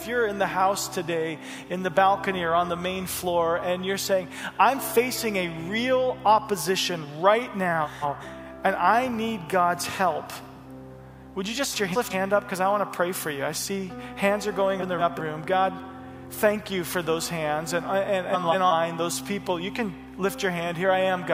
you're in the house today, in the balcony or on the main floor, and you're saying, I'm facing a real opposition right now, and I need God's help, would you just lift your hand up? Because I want to pray for you. I see hands are going up in the room. God, thank you for those hands and, and, and online, those people. You can lift your hand. Here I am,